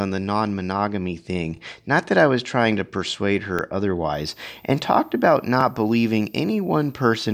on the non monogamy thing, not that I was trying to persuade her otherwise, and talked about not believing any one person